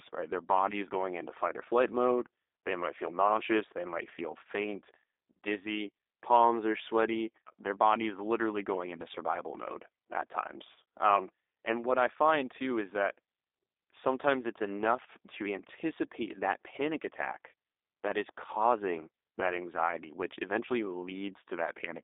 right their body is going into fight or flight mode they might feel nauseous they might feel faint dizzy palms are sweaty their body is literally going into survival mode at times um, and what i find too is that sometimes it's enough to anticipate that panic attack that is causing that anxiety which eventually leads to that panic